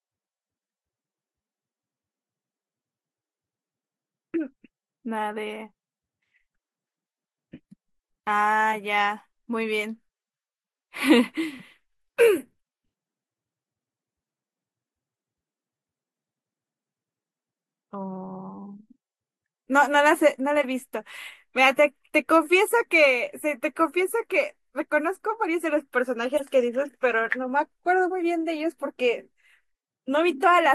Nada de... Ah, ya, muy bien. Oh, No, no las he, no la he visto. Mira, te, te confieso que, sí, te confieso que reconozco varios de los personajes que dices, pero no me acuerdo muy bien de ellos porque No vi toda la